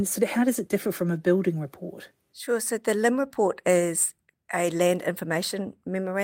sort of how does it differ from a building report? Sure. So the LIM report is a land information memorandum,